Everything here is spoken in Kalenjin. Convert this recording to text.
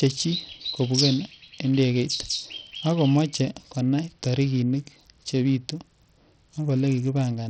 chi kobugen Ndegeit ak komoche konai tarikinik Che bitu kou Ole kikipanganda